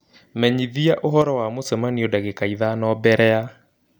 menyithia ũhoro wa mũcemanio dagĩka ithano mbere ya .